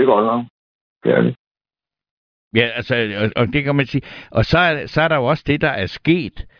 er godt nok. Det er det. Ja, altså, og, og det kan man sige. Og så er, så er der jo også det, der er sket,